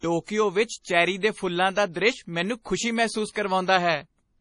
Tokyo ਵਿੱਚ cherry ਦੇ ਫੁੱਲਾਂ ਦਾ ਦ੍ਰਿਸ਼ ਮੈਨੂੰ ਖੁਸ਼ੀ ਮਹਿਸੂਸ ਕਰਵਾਉਂਦਾ ਹੈ।